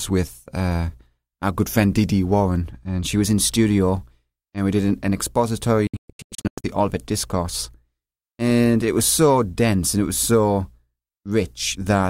with uh, our good friend Dee Dee Warren. And she was in studio, and we did an, an expository teaching of the Olivet Discourse. And it was so dense and it was so rich that